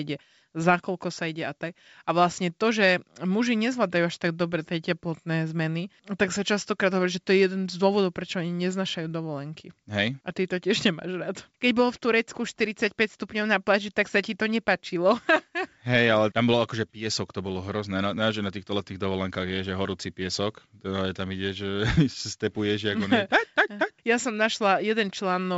ide za koľko sa ide a tak. A vlastne to, že muži nezvládajú až tak dobre tie teplotné zmeny, tak sa častokrát hovorí, že to je jeden z dôvodov, prečo oni neznašajú dovolenky. Hej. A ty to tiež nemáš rád. Keď bolo v Turecku 45 stupňov na pláži, tak sa ti to nepačilo. Hej, ale tam bolo akože piesok, to bolo hrozné. No, no že na týchto letých dovolenkách je, že horúci piesok, je tam ide, že stepuješ, ako ne. Tak, tak, tak. Ja som našla jeden článok,